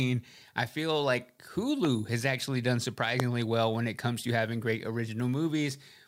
I feel like Hulu has actually done surprisingly well when it comes to having great original movies,